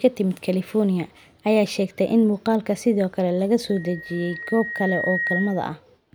ka timid California, ayaa sheegtay in muuqaalka sidoo kale laga soo dejiyay goobo kale oo galmada ah.